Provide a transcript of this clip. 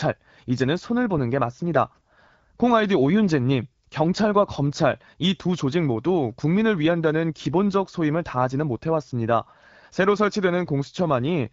이제는 손을 보는 게 맞습니다. 콩아이디 오윤재님, 경찰과 검찰, 이 두 조직 모두 국민을 위한다는 기본적 소임을 다하지는 못해왔습니다. 새로 설치되는 공수처만이